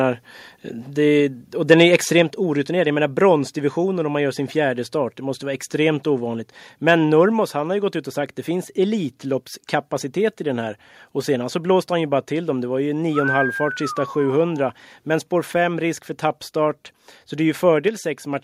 menar det, och den är extremt orutinerad. Jag menar bronsdivisionen om man gör sin fjärde start. Det måste vara extremt ovanligt. Men Nurmos, han har ju gått ut och sagt att det finns elitloppskapacitet i den här. Och sen så blåste han ju bara till dem. Det var ju 9,5 fart sista 700. Men spår 5, risk för tappstart. Så det är ju fördel 6